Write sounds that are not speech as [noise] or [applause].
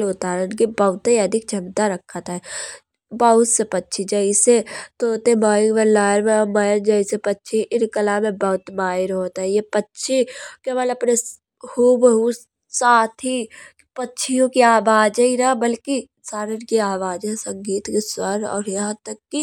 उतारन के बहुतई अधिक क्षमता रखत है। बहुत से पक्षी जैसे तोते वायु में [unintelligible] [unintelligible] जैसे पक्षी एन कला में बहुत माहिर होत है। यह पक्षी केवल अपने हू-ब-हू साथी पक्षियों की आवाजेयी ना बल्कि सरेन के आवाजे संगीत के स्वर और यहाँ तक कि